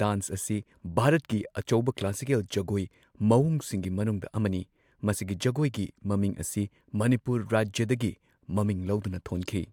Dance ꯑꯁꯤ ꯚꯥꯔꯠꯀꯤ ꯑꯆꯧꯕ ꯀ꯭ꯂꯥꯁꯤꯀꯦꯜ ꯖꯒꯣꯏ ꯃꯑꯣꯡꯁꯤꯡꯒꯤ ꯃꯅꯨꯡꯗ ꯑꯃꯅꯤ, ꯃꯁꯤꯒꯤ ꯖꯒꯣꯏꯒꯤ ꯃꯃꯤꯡ ꯑꯁꯤ ꯃꯅꯤꯄꯨꯔ ꯔꯥꯖ꯭ꯌꯗꯒꯤ ꯃꯃꯤꯡ ꯂꯧꯗꯨꯅ ꯊꯣꯟꯈꯤ꯫